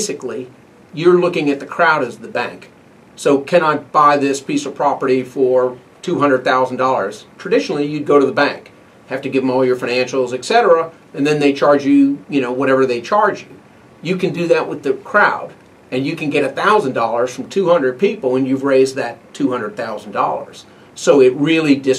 basically you're looking at the crowd as the bank. So can I buy this piece of property for two hundred thousand dollars? Traditionally, you'd go to the bank have to give them all your financials, etc., and then they charge you, you know, whatever they charge you. You can do that with the crowd, and you can get $1,000 from 200 people, and you've raised that $200,000. So it really